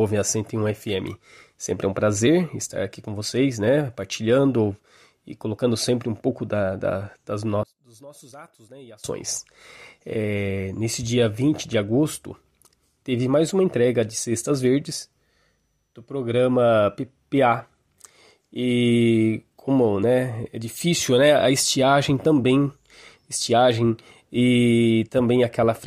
ouvem a 101 FM. Sempre é um prazer estar aqui com vocês, né? Partilhando e colocando sempre um pouco da, da, das no... dos nossos atos né? e ações. É... nesse dia 20 de agosto, teve mais uma entrega de cestas verdes do programa PPA. E como né, é difícil, né? A estiagem também, estiagem e também aquela